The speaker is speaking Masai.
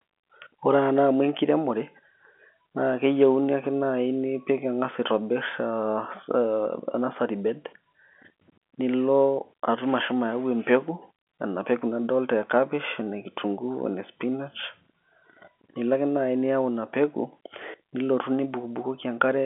Ore naa amu enkiremore, naa keyiuni ake naai nipik ang'as aitobir eeh eeh nursary bed nilo atum ashomu ayau empeku, ena peku nadoolta e kapish ene kintunguu, one [csspinach, nilo ake naai niyau ina peku nilotu nibukubukoki enkare